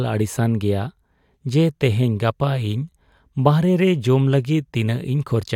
ᱟᱹᱲᱤᱥᱟᱱ ᱜᱮᱭᱟ ᱡᱮ ᱛᱮᱦᱮᱧᱼᱜᱟᱯᱟ ᱤᱧ ᱵᱟᱨᱦᱮ ᱨᱮ ᱡᱚᱢ ᱞᱟᱹᱜᱤᱫ ᱛᱤᱱᱟᱹᱜ ᱤᱧ ᱠᱷᱚᱨᱪᱟᱭ